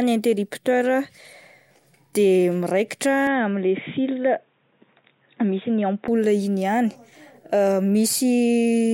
interipteur ah de miraikitra amin'ilay fil ah misy ny ampola iny ihany, misy